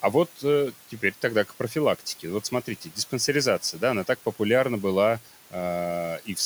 А вот э, теперь тогда к профилактике. Вот смотрите, диспансеризация, да, она так популярна была э, и в